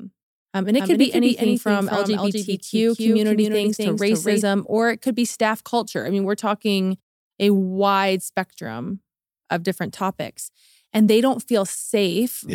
um, and it could be anything from LGBTQ community things to racism, or it could be staff culture. I mean, we're talking a wide spectrum of different topics. And they don't feel safe yeah.